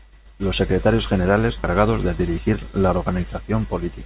Los secretarios generales encargados de dirigir la organización política.